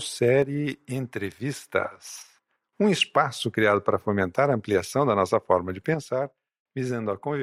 série Entrevistas. Um espaço criado para fomentar a ampliação da nossa forma de pensar, visando a convivência